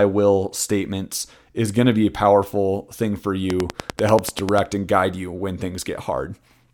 will statements is going to be a powerful thing for you that helps direct and guide you when things get hard.